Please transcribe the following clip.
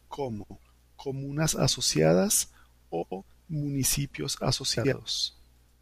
como ""comunas asociadas"" o ""municipios asociados"".